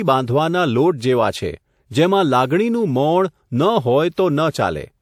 બાંધવાના લોટ જેવા છે, જેમાં લાગણીનું મૉણ ન હોય તો ન ચાલે.